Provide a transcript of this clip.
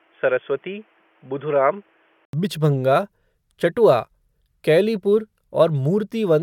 सरस्वती, बुधुराम, बिछभंगा, चटुआ, कैलीपुर और मूर्ति वन